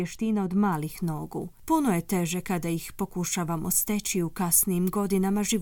vještina od malih nogu. Puno je teže kada ih pokušavamo steći u kasnim godinama